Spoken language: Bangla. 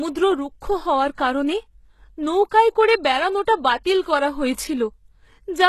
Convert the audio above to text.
সমুদ্র রুক্ষ হওয়ার কারণে নৌকায় করে বেড়ানোটা বাতিল করা হয়েছিল যা